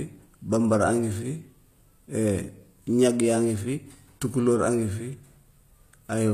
bambara a ngi fi, ñag yaa ngi fi, tukulóor a ngi fi, aywa